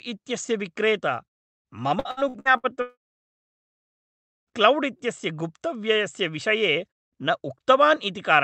इत्यस्य विक्रेता मम अनुज्ञापत्रस्य क्लौड् इत्यस्य गुप्तव्ययस्य विषये न उक्तवान् इति